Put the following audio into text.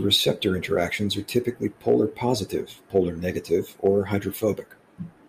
Ligand-receptor interactions are typically "polar positive", "polar negative" or "hydrophobic".